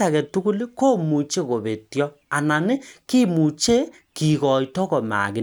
komuchi kobetyo anan kimuche kikotyo amakinai